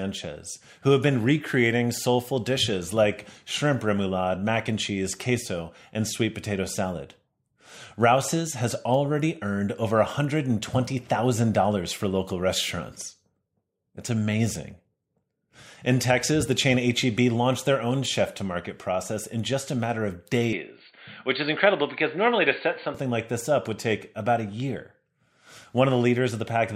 Sanchez, who have been recreating soulful dishes like shrimp remoulade, mac and cheese, queso, and sweet potato salad. Rouse's has already earned over $120,000 for local restaurants. It's amazing. In Texas, the chain H-E-B launched their own chef to market process in just a matter of days, which is incredible because normally to set something like this up would take about a year. One of the leaders of the pack